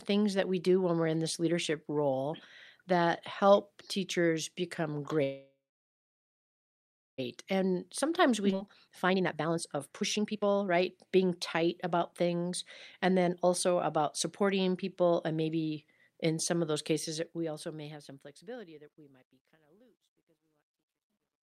things that we do when we're in this leadership role that help teachers become great? And sometimes we struggle finding that balance of pushing people, right? Being tight about things, and then also about supporting people and maybe in some of those cases we also may have some flexibility that we might be kind of loose because we want teachers to mm-hmm. be able mm-hmm. to find